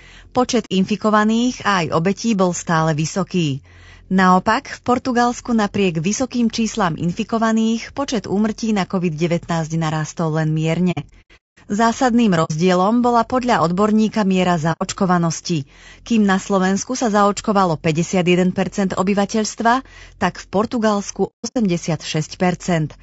Počet infikovaných a aj obetí bol stále vysoký. Naopak, v Portugalsku napriek vysokým číslam infikovaných počet úmrtí na COVID-19 narastol len mierne. Zásadným rozdielom bola podľa odborníka miera zaočkovanosti. Kým na Slovensku sa zaočkovalo 51% obyvateľstva, tak v Portugalsku 86%.